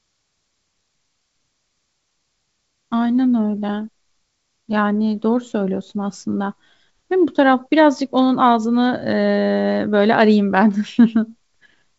aynen öyle. Yani doğru söylüyorsun aslında. Hem bu taraf birazcık onun ağzını e, böyle arayayım ben.